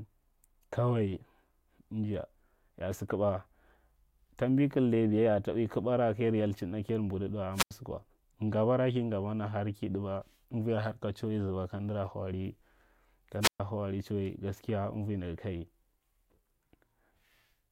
kawai inja ya a sa kaɓa ra ka ya a yuuh kaja mbuda ɗa wa. sukwa, ngaba ra ka ngaba dan har ki ɗaba, anuuyan har ka chawai zuba kamdora ha ari- kamdara hau ari chawai. Gaskiya anuwi nda ga kai!